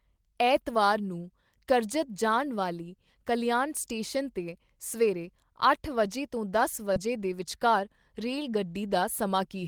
ਐਤਵਾਰ ਨੂੰ ਕਰਜਤ ਜਾਣ ਵਾਲੀ ਕਲਿਆਣ ਸਟੇਸ਼ਨ 'ਤੇ ਸਵੇਰੇ ਅੱਠ ਵਜੇ ਤੋਂ ਦਸ ਵਜੇ ਦੇ ਵਿਚਕਾਰ ਰੇਲਗੱਡੀ ਦਾ ਸਮਾਂ ਕੀ